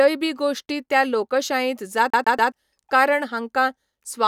बी गोश्टी त्या लोकशायेंत जातात कारण हांकां